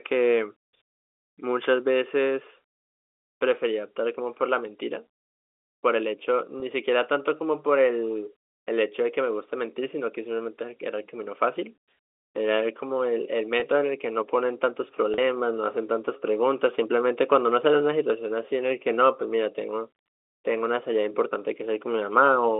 que muchas veces prefería optar como por la mentira, por el hecho, ni siquiera tanto como por el, el hecho de que me gusta mentir, sino que simplemente era el camino fácil. Era como el, el método en el que no ponen tantos problemas, no hacen tantas preguntas, simplemente cuando uno sale en una situación así en el que no, pues mira, tengo, tengo una salida importante que salir con mi mamá